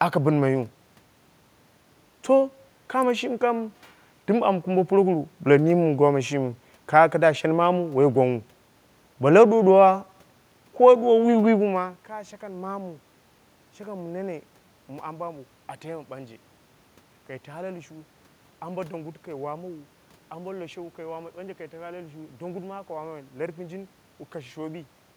aka bɨmaiyu to kamo shimi kam dɨm am kumbe puroguru bɨla mimmu kamo shimi kɨdda shenmamu woi gwangnghu, bila ɗuwa ɗuwa ko wo ɗuwa wuyuk wuyuk ma ka shakan mamu shakam mɨn nene mɨn ambo ambo a tai mɨ ɓanje. Kai ta la klushu ambo dongɨt kai waama wu, ambo lasho kai waama wu ɓanje kai ta la lushu dongɨt ma waka waamawuu larpunjin wu kashe wommawubi.